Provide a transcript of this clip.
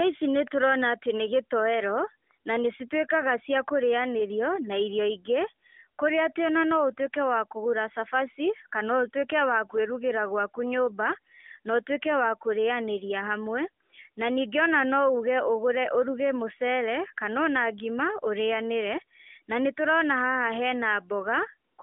ici nĩtũrona atĩ nĩgĩtowero, na nĩcituĩkaga cia kũrĩanĩrio na irio ingĩ, kũrĩa atĩ ona no ũtuĩke wa kũgũra cabaci, kana ũtuĩke wa kwĩrugĩra gwaku nyũmba, na ũtuĩke wa kũrĩanĩria hamwe, na ningĩ ona no uge ũruge mũcere, kana ona ngima ũrĩanĩre, na nĩtũrona haha hena mboga,